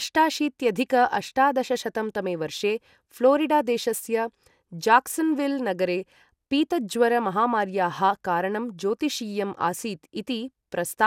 अष्टाशीत्यधिक अष्टादशशतं तमे वर्षे फ्लोरिडा देशस्य जाक्सन्विल् नगरे पीतज्वर महामार्याः कारणं ज्योतिषीयम् आसीत् इति प्रस्तावितम्।